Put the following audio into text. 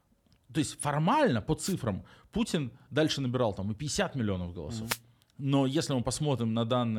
То есть формально, по цифрам, Путин дальше набирал там и 50 миллионов голосов. Mm-hmm. Но если мы посмотрим на данные